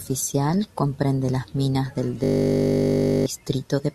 oficial comprende las minas del distrito de